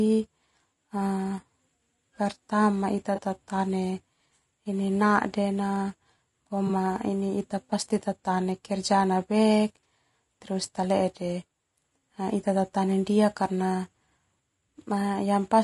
Pertama ita tatane nadena ita pasti tatane kerja na bek ita tatane ndia karna